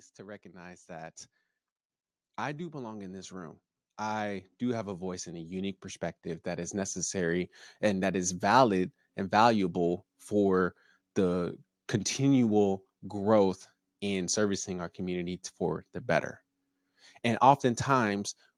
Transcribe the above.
to recognize that I do belong in this room. I do have a voice and a unique perspective that is necessary and that is valid and valuable for the continual growth in servicing our community for the better. And oftentimes,